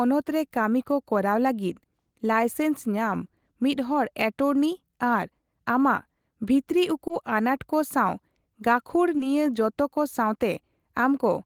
ᱯᱚᱱᱚᱛ ᱨᱮ ᱠᱟᱢᱤᱠᱚ ᱠᱚᱨᱟᱣ ᱞᱟᱹᱜᱤᱫ ᱞᱟᱭᱥᱮᱱᱥ ᱧᱟᱢ ᱢᱤᱫ ᱦᱚᱲ ᱮᱴᱚᱨᱱᱤ ᱟᱨ ᱟᱢᱟᱜ ᱵᱷᱤᱛᱨᱤᱩᱠᱩ ᱟᱱᱟᱴ ᱠᱚ ᱥᱟᱶ ᱜᱟᱹᱠᱷᱩᱲ ᱱᱤᱭᱟᱹ ᱡᱚᱛᱚᱠᱚ ᱥᱟᱣᱛᱮ ᱟᱢ ᱠᱚ